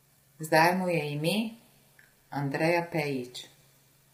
Zdaj mu je ime Andreja Pejić.